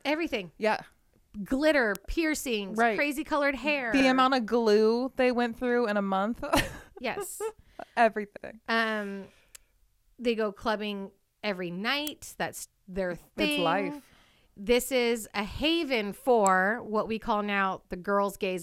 everything. Yeah, glitter, piercings, right. crazy colored hair. The amount of glue they went through in a month. yes, everything. Um, they go clubbing every night. That's their thing. It's life. This is a haven for what we call now the girls, gays,